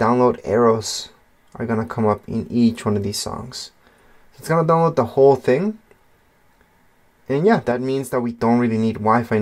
download arrows are gonna come up in each one of these songs. So it's gonna download the whole thing. And yeah, that means that we don't really need Wi-Fi in